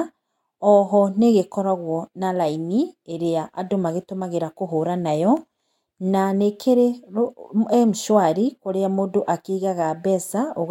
oho nĩ ĩgĩkoragwo na riaini ĩrĩa andũ magĩtũmagĩra kũhũra nayo. Na nĩ ĩkĩri M-shwari kũrĩa mũndũ akĩigaga mbeca